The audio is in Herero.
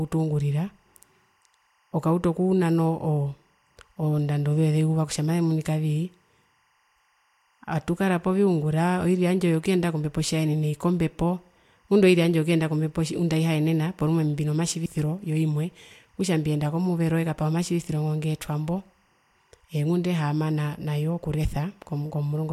kutunguririra okauta okunana, oo ozondando zoye zeyuva kutja mazemunika vii, atukara poviungura oiri yandje yokuyenda kombepo tjiyaenene eii kombepo ngunda oiri yandje yokuyenda kombepo ngunda aihiyaenena porumwe mbino matjivisiro yo imwe okutja mbiyenda komuvero ekapaha omatjivisiro ngeetwambo engunda eehama na nayo kuresa komurungu